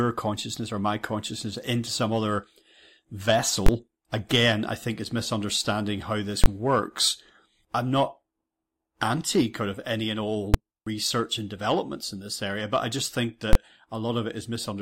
consciousness or my consciousness into some other vessel, again, I think is misunderstanding how this works. I'm not anti kind of any and all research and developments in this area, but I just think that a lot of it is